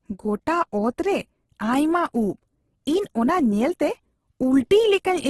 ᱜᱚᱴᱟ ᱚᱛ ᱨᱮ ᱟᱭᱢᱟ ᱩᱯᱽ ᱾ ᱤᱧ ᱚᱱᱟ ᱧᱮᱞᱛᱮ ᱩᱞᱴᱤᱭ ᱞᱮᱠᱟᱧ